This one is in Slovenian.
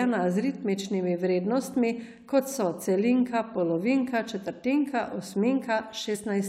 z ritmičnimi vrednostmi, kot so celinka, polovinka, četrtinka, osminka,